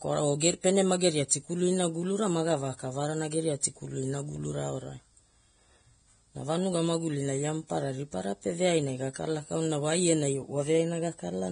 o pene mageria tikuli inagulura maga vakavarana geria tikuli inagulura aorai. Vanuga magulina ia maparara ripara pe veainai gakala kauna wa ai enai waveaina gakalana.